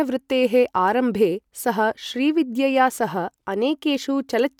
जीवनवृत्तेः आरम्भे, सः श्रीविद्यया सह अनेकेषु